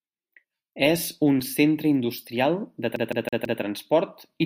És un centre industrial, de transport